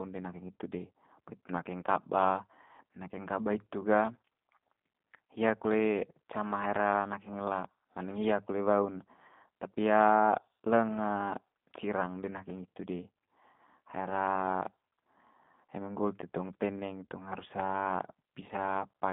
de nakeng hitu de. Poli itu nakeng kaba, nakeng kaba hitu ga hia kole cama haer nakeng ela, landing hia kole wau'n tapi leng cirang de nakeng hitu de. Haer eme nggo lite tong teneng tong harus pisa apa